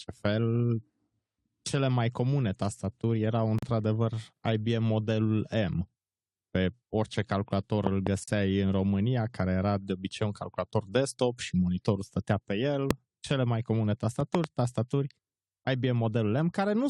fel, cele mai comune tastaturi erau într-adevăr IBM modelul M. Pe orice calculator îl găseai în România, care era de obicei un calculator desktop și monitorul stătea pe el. Cele mai comune tastaturi, tastaturi IBM modelul M, care nu